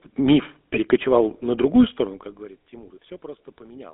миф перекочевал на другую сторону, как говорит Тимур, и все просто поменялось.